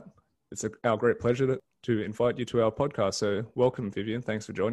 it's our great pleasure to, to invite you to our podcast. So, welcome, Vivienne. Thanks for joining